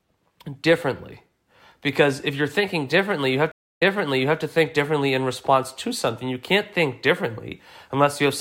differently. Because if you're thinking differently, you have to think differently in response to something. You can't think differently unless you have